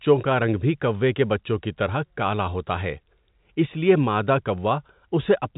کا رنگ بھی کوّے کے بچوں کی طرح کالا ہوتا ہے اس لیے مادہ کوّااسے اپنا